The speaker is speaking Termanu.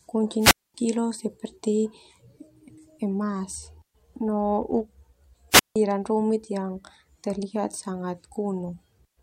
Kunci berkilau seperti emas, no ukiran rumit yang terlihat sangat kuno.